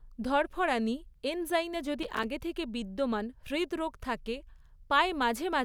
ধড়ফড়ানি, angina যদি আগে থেকে বিদ্যমান হৃদরোগ থাকে, পায়ে মাঝে